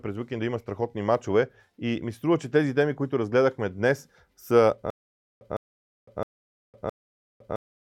през уикенда има страхотни матчове и ми струва, че тези теми, които разгледахме днес, са